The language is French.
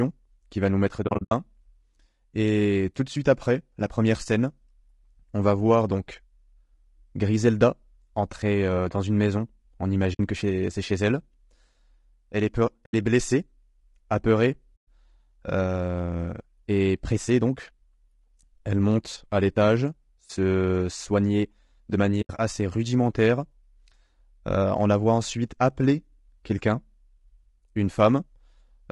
qui va nous mettre dans le bain. Et tout de suite après, la première scène, on va voir donc Griselda entrer dans une maison on imagine que c'est chez elle. Elle est, elle est blessée, apeurée euh, et pressée donc. Elle monte à l'étage, se soigner de manière assez rudimentaire. Euh, on la voit ensuite appeler quelqu'un, une femme.